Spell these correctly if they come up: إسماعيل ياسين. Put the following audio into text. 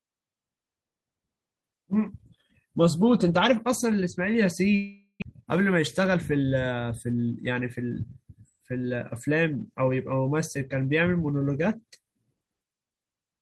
مم. مظبوط انت عارف اصلا إن اسماعيل ياسين قبل ما يشتغل في ال في ال يعني في ال في الافلام او يبقى ممثل كان بيعمل مونولوجات